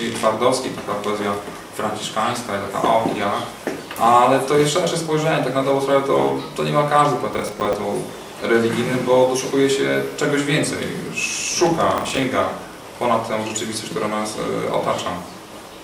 twardowski, taka poezja franciszkańska, taka augia, ale to jest szersze spojrzenie, tak na dobrą sprawę to, to niemal każdy poeta jest poetą religijnym, bo doszukuje się czegoś więcej, szuka, sięga ponad tę rzeczywistość, która nas y, otacza.